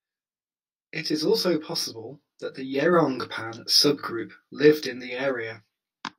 It is also possible that the Yerongpan sub-group lived in the area.